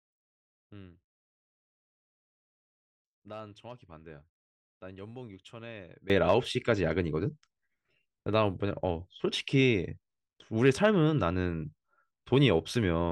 응. 난 정확히 반대야. 난 연봉 6천에 매일 9시까지 야근이거든? 난 그냥, 어, 솔직히, 우리 삶은 나는 돈이 없으면